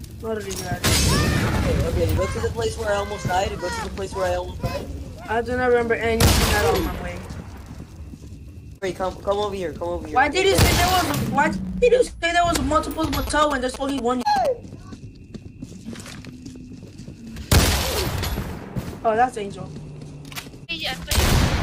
What are you doing? Okay, okay, go to the place where I almost died, and go to the place where I almost died. I do not remember anything at all my way. Wait, come come over here, come over here. Why did you say there was why did you say there was multiple motel when there's only one? Oh that's Angel.